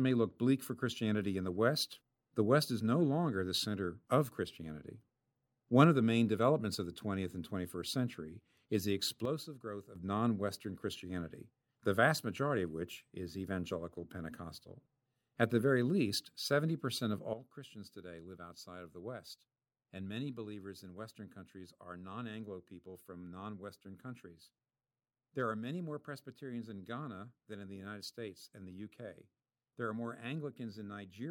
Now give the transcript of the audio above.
may look bleak for Christianity in the West, the West is no longer the center of Christianity. One of the main developments of the 20th and 21st century is the explosive growth of non Western Christianity, the vast majority of which is evangelical Pentecostal. At the very least, 70% of all Christians today live outside of the West, and many believers in Western countries are non Anglo people from non Western countries. There are many more Presbyterians in Ghana than in the United States and the UK. There are more Anglicans in Nigeria